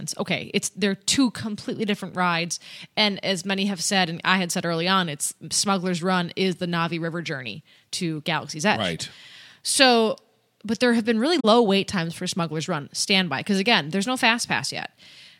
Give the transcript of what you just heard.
sense. Okay, it's they're two completely different rides, and as many have said, and I had said early on, it's Smuggler's Run is the Na'vi River Journey to Galaxy's Edge. Right. So, but there have been really low wait times for Smuggler's Run standby because again, there's no fast pass yet.